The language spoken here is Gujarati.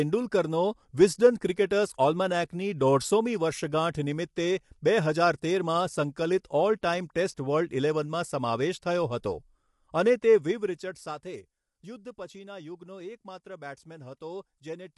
તેંડુલકરનો વિઝડન ક્રિકેટર્સ ઑલ્માનૅકની દોઢસોમી વર્ષગાંઠ નિમિત્તે બે હજાર તેરમાં સંકલિત ઑલ ટાઇમ ટેસ્ટ વર્લ્ડ ઇલેવનમાં સમાવેશ થયો હતો અને તે વિવ રિચર્ડ્ સાથે યુદ્ધ પછીના યુગનો એકમાત્ર બૅટ્સમૅન હતો જેને